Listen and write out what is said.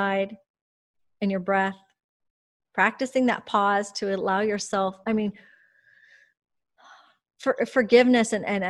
outside in your breath, practicing that pause to allow yourself, I mean, for, forgiveness and, and